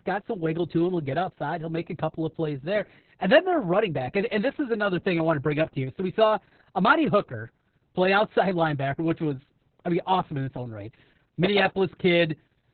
got some wiggle to him. He'll get outside. He'll make a couple of plays there, and then they're running back. And, and this is another thing I want to bring up to you. So we saw Amani Hooker play outside linebacker, which was, I mean, awesome in its own right. Uh-huh. Minneapolis kid,